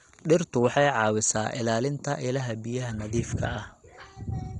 Dhirtu waxay caawisaa ilaalinta ilaha biyaha nadiifka ah.